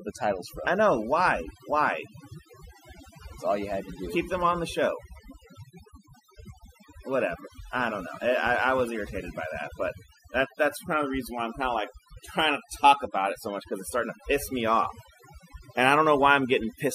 the titles from. I know why. Why? That's all you had to do. Keep them on the show whatever. I don't know. Eh, I, I was irritated by that, but that that's kind of the reason why I'm kind of like trying to talk about it so much because it's starting to piss me off, and I don't know why I'm getting pissed